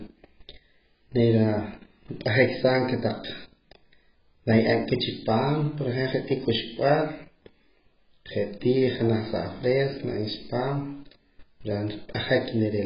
nira p'ajaksaam kotaq naye'emka chi paam por ejemplo je' tii k'uxb'al je' tii janaj sa afresco naye'emka chi paam reh p'ajak nirila.